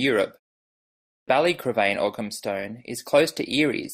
Europe, the Ballycrovane Ogham Stone, is close to Eyeries.